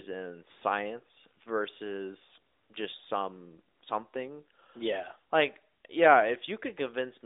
in science versus just some something. Yeah. Like, yeah, if you could convince